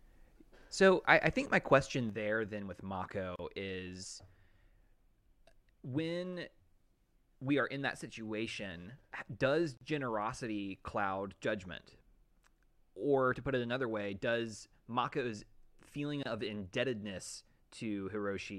So I, I, think my question there then with Mako is when we are in that situation, does generosity cloud judgment? Or to put it another way, does Mako's feeling of indebtedness to Hiroshi